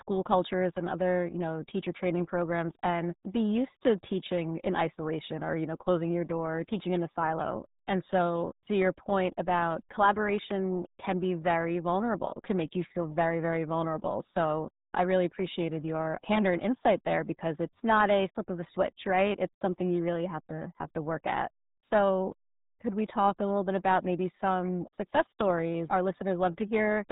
school cultures and other, you know, teacher training programs and be used to teaching in isolation or, you know, closing your door, teaching in a silo. And so, to your point about collaboration, can be very vulnerable, can make you feel very, very vulnerable. So, I really appreciated your candor and insight there because it's not a flip of a switch, right? It's something you really have to have to work at. So, could we talk a little bit about maybe some success stories? Our listeners love to hear